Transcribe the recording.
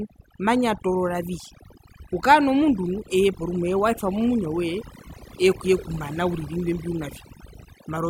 nu manyatororavii oukaa nomundu nu porumwe waetwa momwinyo woye eekuyekumana uriri imbi mbiunavyo mara